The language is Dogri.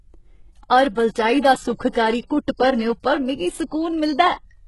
हर्बल चाही दा सुखकारी घुट्ट भरने उप्पर मिगी सकून मिलदा ऐ।